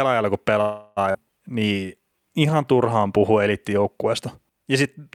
pelaajalla kuin pelaajalla, niin ihan turhaan puhuu elittijoukkueesta. Ja sitten